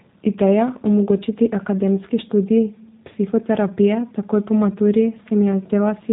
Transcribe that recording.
Ideja, omogočiti akademski študij psihoterapije takoj po maturi, se mi je zdela